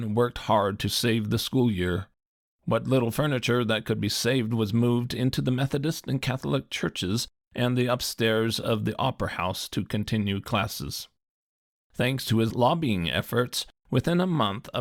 worked hard to save the school year. What little furniture that could be saved was moved into the Methodist and Catholic churches and the upstairs of the Opera House to continue classes. Thanks to his lobbying efforts, within a month of